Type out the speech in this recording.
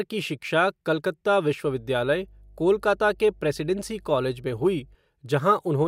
की शिक्षा कलकत्ता विश्वविद्यालय, कोलकाता के प्रेसीडेंसी कॉलेज में हुई, जहाँ उन्होंने